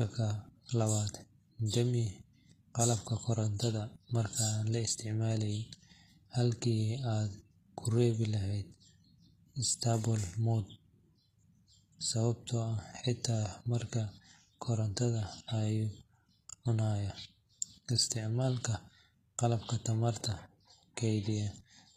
Marka labaad, dami qalabka korontada marka aan la isticmaaleyn halkii aad ku reebi lahayd standby mode sababtoo ah xitaa markaas koronto ayuu cunayaa. Isticmaalka qalabka tamarta keydiya